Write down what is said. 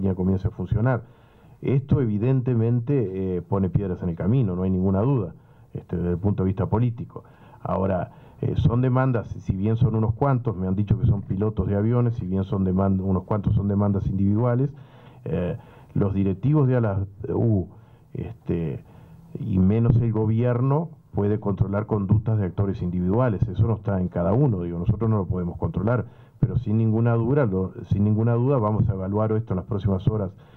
comience a funcionar. Esto evidentemente eh, pone piedras en el camino, no hay ninguna duda, este, desde el punto de vista político. Ahora, eh, son demandas, si bien son unos cuantos, me han dicho que son pilotos de aviones, si bien son demandas, unos cuantos son demandas individuales, los directivos de Alasú este, y menos el gobierno puede controlar conductas de actores individuales, eso no está en cada uno, digo, nosotros no lo podemos controlar, pero sin ninguna duda, sin ninguna duda vamos a evaluar esto en las próximas horas